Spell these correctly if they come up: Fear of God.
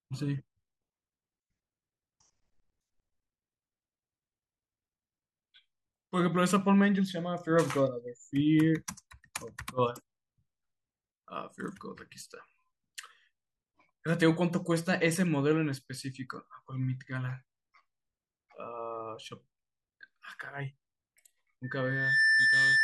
Sí. Por ejemplo, esa Paul Angel se llama Fear of God. A ver, Fear of God. Ah, Fear of God, aquí está. Ahora ¿te digo cuánto cuesta ese modelo en específico. Ah, ¿cuál Met Gala? Ah, shop. Ah, caray. Nunca había entrado